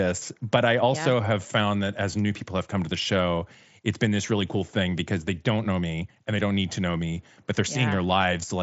this. But I also yeah. have found that as new people have come to the show, it's been this really cool thing because they don't know me and they don't need to know me, but they're seeing yeah. their lives